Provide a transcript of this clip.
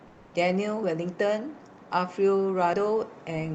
Daniel Wellington Alfio Raldo and